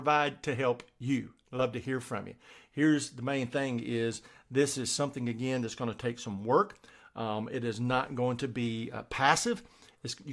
provide to help you. I'd love to hear from you. Here's the main thing is this is something again that's going to take some work. Um, it is not going to be uh, passive. It's, you're